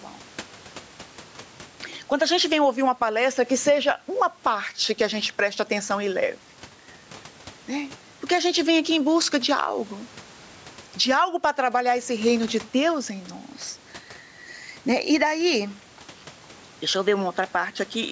vão? Quando a gente vem ouvir uma palestra, que seja uma parte que a gente preste atenção e leve. Né? Porque a gente vem aqui em busca de algo. De algo para trabalhar esse reino de Deus em nós. Né? E daí, Deixa eu ver uma outra parte aqui.